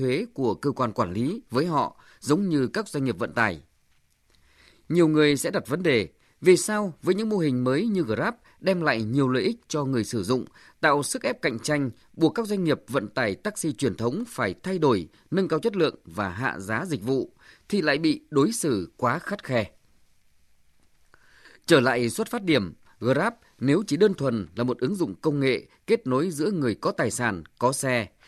thuế của cơ quan quản lý với họ, giống như các doanh nghiệp vận tải. Nhiều người sẽ đặt vấn đề vì sao với những mô hình mới như Grab đem lại nhiều lợi ích cho người sử dụng, tạo sức ép cạnh tranh, buộc các doanh nghiệp vận tải taxi truyền thống phải thay đổi, nâng cao chất lượng và hạ giá dịch vụ, thì lại bị đối xử quá khắt khe. Trở lại xuất phát điểm, Grab nếu chỉ đơn thuần là một ứng dụng công nghệ kết nối giữa người có tài sản, có xe